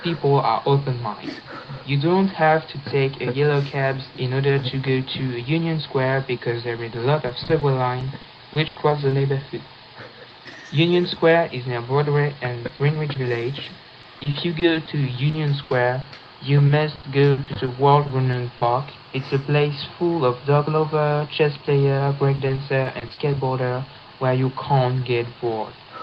people are open-minded. You don't have to take a yellow cab in order to go to Union Square because there is a lot of subway line, which cross the neighborhood. Union Square is near Broadway and Greenwich Village. If you go to Union Square, you must go to the world-renowned park. It's a place full of dog lover, chess player, breakdancer and skateboarder where you can't get bored.